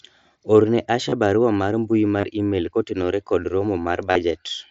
orne Asha barua mar mbui mar email kotenore kod romo mar bajet